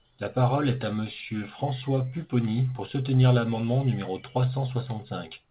La parole est à Monsieur François Pupponi, pour soutenir l’amendement numéro trois cent soixante-cinq.